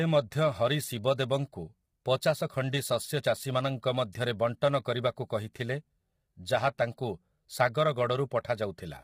ମଧ୍ୟ ହରି ଶିବଦେବଙ୍କୁ ପଚାଶ ଖଣ୍ଡି ଶସ୍ୟ ଚାଷୀମାନଙ୍କ ମଧ୍ୟରେ ବଣ୍ଟନ କରିବାକୁ କହିଥିଲେ ଯାହା ତାଙ୍କୁ ସାଗରଗଡ଼ରୁ ପଠାଯାଉଥିଲା ।